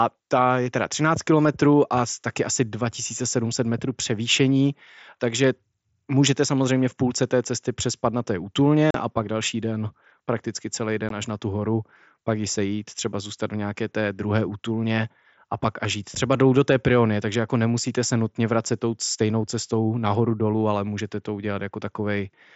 ta je teda 13 kilometrů a taky asi 2700 metrů převýšení, takže můžete samozřejmě v půlce té cesty přespat na té útulně a pak další den, prakticky celý den až na tu horu, pak ji jít, třeba zůstat v nějaké té druhé útulně a pak až jít třeba dolů do té priony, takže jako nemusíte se nutně vracet tou stejnou cestou nahoru dolů, ale můžete to udělat jako takovej